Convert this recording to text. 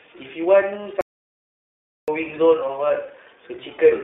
if you want go big zone got chicken